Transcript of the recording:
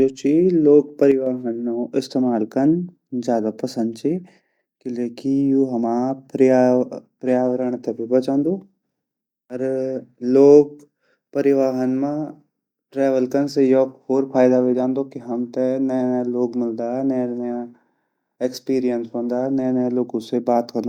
जु ची लोक परिवाहनो इस्तेमाल कन ज़्यादा पसंद ची किले यु हमा पर्यावरंड ते भी बच्चोंदु अर लोक परिवहन मा ट्रेवल कन से योक होर फायदा वे जांदू की हमते नया-नया लोक मिलदा नया-नया एक्सपीरियंस वॉन्डा अर नया-नया लोकु से बात कनो